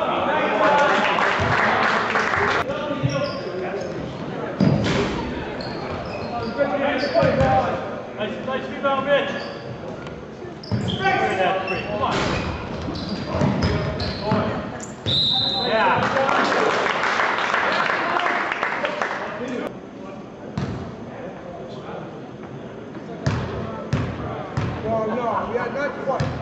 Nice, nice rebound, Rich. Bring that three. Yeah.